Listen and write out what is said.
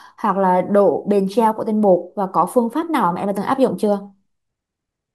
hoặc là độ bền treo của tinh bột và có phương pháp nào mà em đã từng áp dụng chưa?